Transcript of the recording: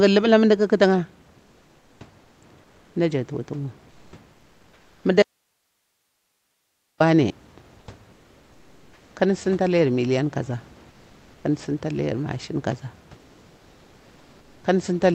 lupalah mah duƙu utinkha ndajak wutun wa maɗasin wane kadu sintalayar milin kaziah kadu. Sintalayar machin kazah kadu sintalaya